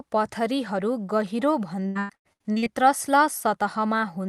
पथरीहरू गहिरो भन्दा नेत्रश्ल सतहमा